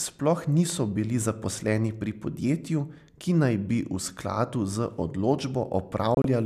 sploh niso bili zaposleni pri podjetju, ki naj bi v skladu z odločbo opravljalo